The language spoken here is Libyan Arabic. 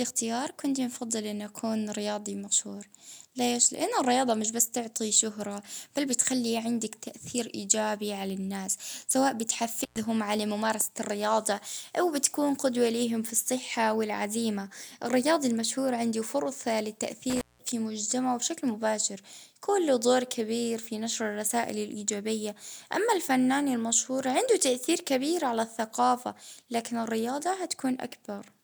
نتلاجى مع فنان مشهور علي رياضي، اه لأن الفن اه يعيش أكثر.